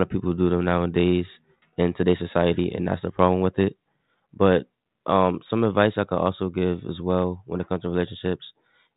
of people do them nowadays in today's society, and that's the problem with it. But um, some advice I could also give as well when it comes to relationships